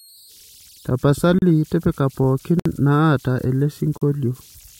tapasali tipika pookin naata elesingolio